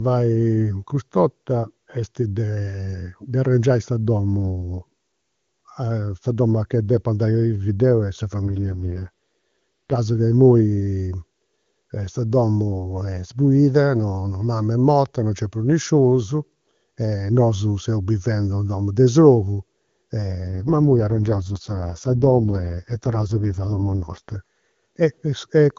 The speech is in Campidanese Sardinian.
fai cust'orta est de de de arrangiai sa domu sa domu a che depu andai a bivi deu e sa familia mia. Gasi che imui sa domu est sbuida, non, mama est morta, non nc'est prus nisciunus e nosu seus bivendi in domu de srogu e, ma arrangiaus sa domu e torraus a bivi a domu nostra. E e